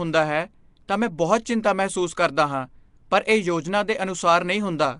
ਹੁੰਦਾ ਹੈ ਤਾਂ ਮੈਂ ਬਹੁਤ ਚਿੰਤਾ ਮਹਿਸੂਸ ਕਰਦਾ ਹਾਂ ਪਰ ਇਹ ਯੋਜਨਾ ਦੇ ਅਨੁਸਾਰ ਨਹੀਂ ਹੁੰਦਾ।